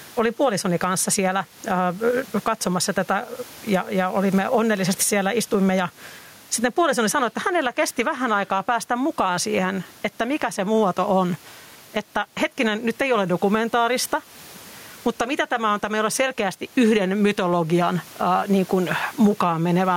oli puolisoni kanssa siellä äh, katsomassa tätä ja, ja olimme onnellisesti siellä, istuimme ja sitten puolisoni sanoi, että hänellä kesti vähän aikaa päästä mukaan siihen, että mikä se muoto on. Että hetkinen, nyt ei ole dokumentaarista, mutta mitä tämä on? Tämä ei ole selkeästi yhden mytologian ää, niin kuin mukaan menevää